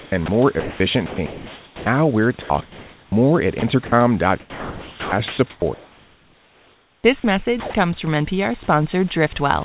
and more efficient teams. Now we're talking. More at intercom.com/support. This message comes from NPR sponsor Driftwell.